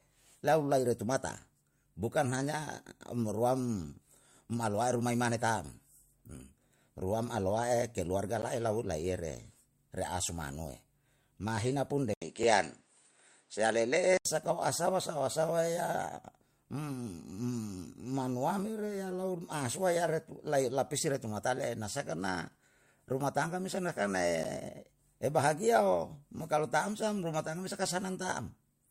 tendesei suawamana helu ni, ta'i s'uyoro ero